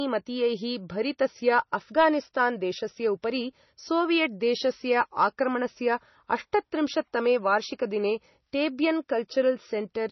मतीयैः भरितस्य अफ्गानिस्तान् देशस्य उपरि सोवियट् देशस्य आक्रमणस्य अष्टत्रिंशत् तमे वार्षिकदिने टेब्यन् कल्चरल् सेन्टर्